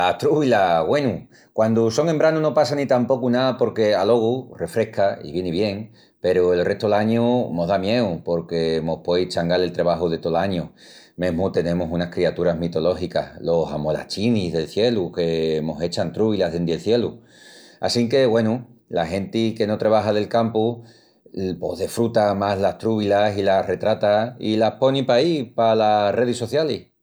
las trúbilas! Güenu, quandu son en branu no passa ni tapocu ná porque alogu refresca i vieni bien, peru el restu'l añu mos da mieu porque mos puei changal el trebaju de tol añu. Mesmu tenemus unas criaturas mitológicas, los amolachinis del cielu, que mos echan trúbilas dendi'l cielu. Assinque, güenu, la genti que no trebaja del campu, pos desfruta más las trúbilas i las retrata i las poni paí palas redis socialis.